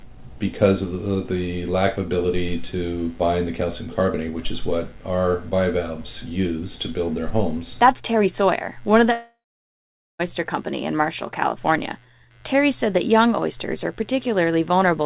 because of the lack of ability to bind the calcium carbonate, which is what our bivalves use to build their homes. That's Terry Sawyer, one of the Oyster Company in Marshall, California. Terry said that young oysters are particularly vulnerable